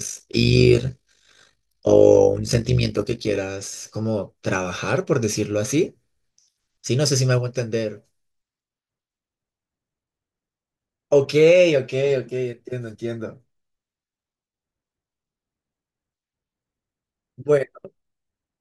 ir. o un sentimiento que quieras como trabajar, por decirlo así. Sí, no sé si me hago entender. Ok, ok, ok, entiendo, entiendo. Bueno,